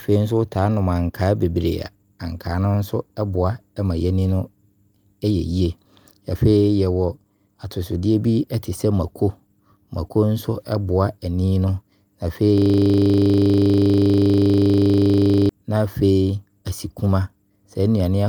Afei nso wo taa nom Ankaa bebree a, Ankaa no nso boa ma y'ani no ɛyɛ yie. Afei yɛwɔ atosodeɛ bi te sɛ maako, maako nso boa ani no. Afei na afei Asikuma. Saa nnuane